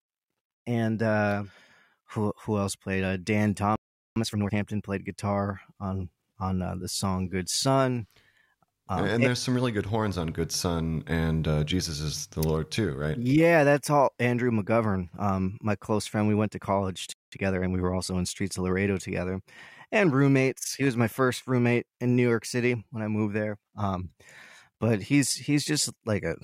and uh, who who else played? Uh, Dan Thomas from Northampton played guitar on on uh, the song "Good Son." Um, and there's it, some really good horns on Good Son and uh, Jesus is the Lord too, right? Yeah, that's all Andrew McGovern, um, my close friend. We went to college together and we were also in Streets of Laredo together and roommates. He was my first roommate in New York City when I moved there. Um, but he's he's just like a